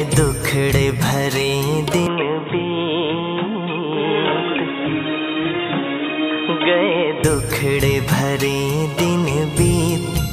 दुखड़े भरे दिन बीत गए दुखड़े भरे दिन बीत